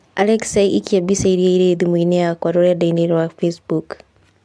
Alexa ĩkĩa mbica iria irĩ thimũ-inĩ yakwa rũrenda-inĩ rũa facebook